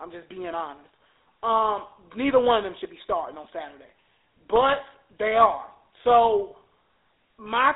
I'm just being honest. Um, neither one of them should be starting on Saturday, but they are. So my